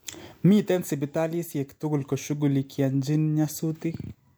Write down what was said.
Miteen sibitalisyeek tukul koshughulikanjin nyasutiik